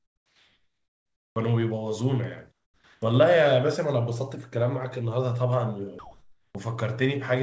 كانوا بيبوظونا يعني والله يا باسم انا اتبسطت في الكلام معاك النهارده طبعا وفكرتني بحاجة